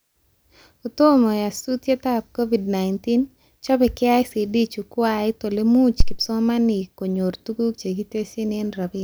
Kotom nyasutieab Covid-19,chobe KICD chukwait olemuch kipsomanink konyor tuguk chekitesyi eng robinik